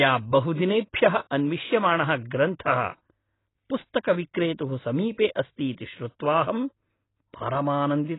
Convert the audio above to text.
बहुदिनेभ्यः अन्विष्यमाणः ग्रन्थः पुस्तकविक्रेतुः समीपे अस्ति इति श्रुत्वाहं परमानन्दितः।